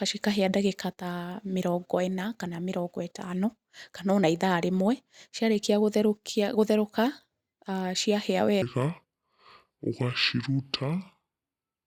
cikahĩa ndagĩka ta mĩrongo ĩna kana mĩrongo ĩtano, kana ona ithaa rĩmwe, ciarĩkia gũtherũka, ciahĩa wega, ũgaciruta,